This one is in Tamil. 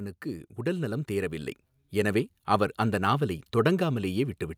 உடல்நலம் தேறவில்லை, எனவே அவர் அந்த நாவலை தொடங்காமலே விட்டுவிட்டார்.